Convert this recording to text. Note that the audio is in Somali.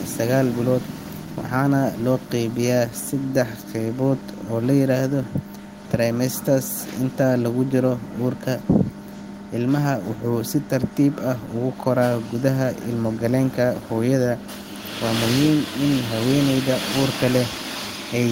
sagaal bilood, waxaana loo qeybiyaa saddex qaybood oo la yiraahdo trimesters. Inta lagu jiro uurka, ilmaha wuxuu si tartiib tartiib ah ugu koraa gudaha ilmo-galeenka hooyada. Waa muhiim in haweeneyda uurka leh ay